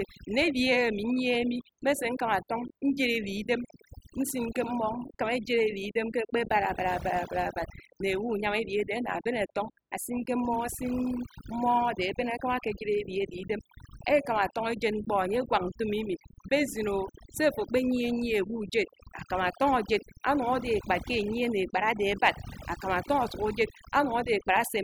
ñne éli ámí ñyiéhé mi, mmésé ñkámá áfóñ ñséd éli ídém, ñsín ké mmóñ ékámá éséd élj ídém ké ákpé ábád ábád ábád ábád ábád né áwù ùyám éli ádé, áná ábén átóñ ásjn ké mmóñ ásin mmóñ ádé ábén ákámá ákéséd eli ádé ídém, ékámá áfóñ éséd mkpó ányégwák ñtòmimi, básínó, sé áfó kpéyiéyié áwù ùjéd ákámá áfóñ ájéd, ánùñ ádé ékpád ásémén